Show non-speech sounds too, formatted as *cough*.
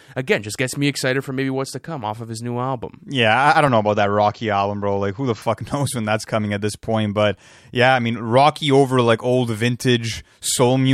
again, just gets me excited for maybe what's to come off of his new album. Yeah, I don't know about that Rocky album, bro. Like, who the fuck *laughs* knows when that's coming at this point? But yeah, I mean, Rocky over like old vintage soul